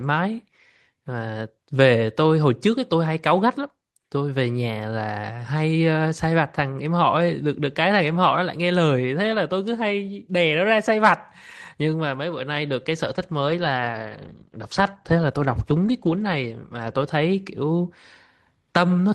mái Mà về tôi hồi trước ấy, tôi hay cáu gắt lắm tôi về nhà là hay ờ, sai vặt thằng em họ ấy. được được cái thằng em họ nó lại nghe lời thế là tôi cứ hay đè nó ra sai vặt nhưng mà mấy bữa nay được cái sở thích mới là đọc sách thế là tôi đọc trúng cái cuốn này mà tôi thấy kiểu tâm nó